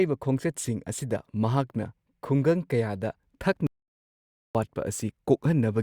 ꯈꯣꯡꯆꯠꯁꯤꯡ ꯑꯁꯤꯗ ꯃꯍꯥꯛꯅ ꯈꯨꯡꯒꯪ ꯀꯌꯥꯗ ꯊꯛꯅꯕ ꯑꯋꯥꯠꯄ ꯑꯁꯤ ꯀꯣꯛꯍꯟꯅꯕꯒꯤ